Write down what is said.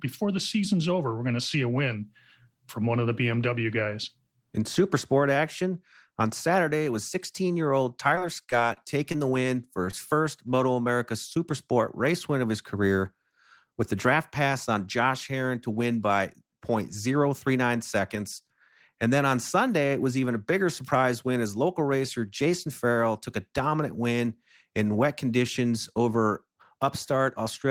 before the season's over, we're going to see a win from one of the BMW guys. In super sport action, on Saturday, it was 16 year old Tyler Scott taking the win for his first Moto America Supersport race win of his career with the draft pass on Josh Herrin to win by 0.039 seconds. And then on Sunday, it was even a bigger surprise win as local racer Jason Farrell took a dominant win in wet conditions over upstart Australian